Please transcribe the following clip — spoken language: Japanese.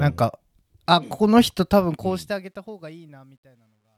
なんかあこの人多分こうしてあげた方がいいなみたいなのが